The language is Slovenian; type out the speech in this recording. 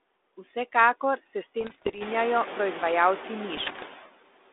Vsekakor se s tem strinjajo proizvajalci mišk.